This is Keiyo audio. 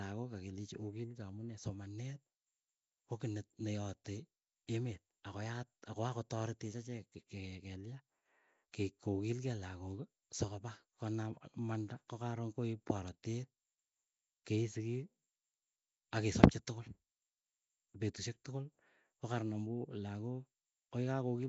lagok agelechi ogilgey amuu nee somanet go giy neyatey emet ago yat ago gagotoretech achek gelya gogilgey lagok. So gobaa imanda si garon goek borotet ge ii sigik agesabche tugul betusyek tugul gogararan amuu lagok goo yegagogilgei